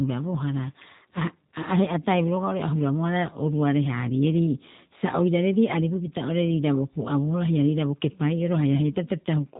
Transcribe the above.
hurabohara ahe'a taibu rogaa a hurabohara oruare- haarieri sa oirarerie arii'opita oo'ore riira bo pu'buu'oro haia riira bo kepai'oro haia heetaapita pita